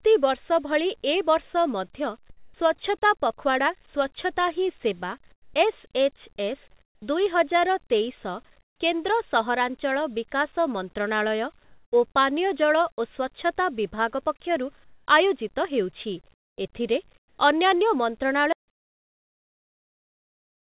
ପ୍ରତିବର୍ଷ ଭଳି ଏବର୍ଷ ମଧ୍ୟ ସ୍ୱଚ୍ଛତା ପଖୱାଡ଼ା ସ୍ୱଚ୍ଛତା ହିଁ ସେବା ଏସ୍ଏଚ୍ଏସ୍ ଦୁଇହଜାର ତେଇଶ କେନ୍ଦ୍ର ସହରାଞ୍ଚଳ ବିକାଶ ମନ୍ତ୍ରଣାଳୟ ଓ ପାନୀୟଜଳ ଓ ସ୍ୱଚ୍ଛତା ବିଭାଗ ପକ୍ଷରୁ ଆୟୋଜିତ ହେଉଛି, ଏଥିରେ ଅନ୍ୟାନ୍ୟ ମନ୍ତ୍ରଣାଳୟ